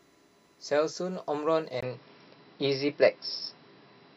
Selsun Omron and Enzyplex